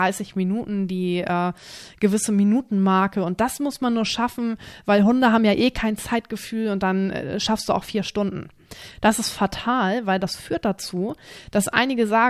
30 Minuten, die äh, gewisse Minutenmarke. Und das muss man nur schaffen, weil Hunde haben ja eh kein Zeitgefühl und dann äh, schaffst du auch vier Stunden. Das ist fatal, weil das führt dazu, dass einige sagen,